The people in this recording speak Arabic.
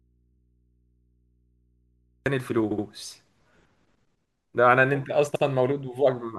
بكارت اداني الفلوس ده معناه ان انت اصلا مولود وفوقك بمعلقة